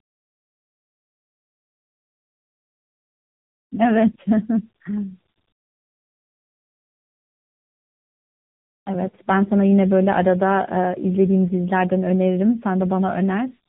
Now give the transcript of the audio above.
Evet. Evet, ben sana yine böyle arada e, izlediğim dizilerden öneririm. Sen de bana öner.